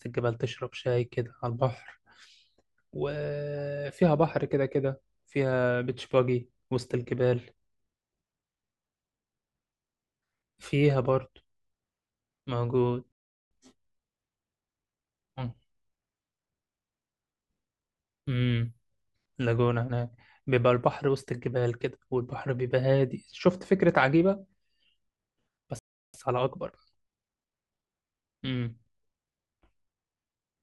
الجبال تشرب شاي كده على البحر وفيها بحر كده كده فيها بيتش باجي وسط الجبال فيها برضه موجود امم لاجونا هناك بيبقى البحر وسط الجبال كده والبحر بيبقى هادي شفت فكرة عجيبة بس على أكبر بقى امم